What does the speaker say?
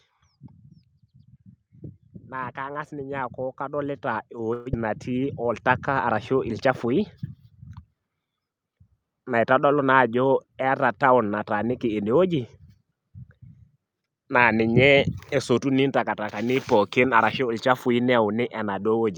naa kangas ninye aaku kadolita eweuji netii oltaka ashu ilchafui natodolu naa ajo eeta town nataaniki ineweuji naa ninye esotuni ntakatani pookin arashu ilchafui pookin neyauni enaduo wueji